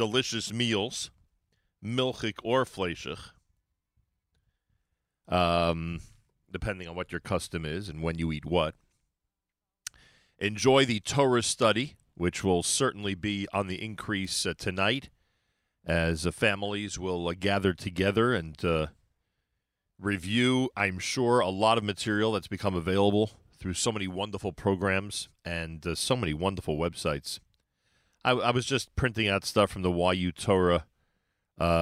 delicious meals, milchig or fleischig, um, depending on what your custom is and when you eat what. Enjoy the Torah study, which will certainly be on the increase uh, tonight as uh, families will uh, gather together and uh, review, I'm sure, a lot of material that's become available through so many wonderful programs and uh, so many wonderful websites. I, I was just printing out stuff from the YU Torah uh,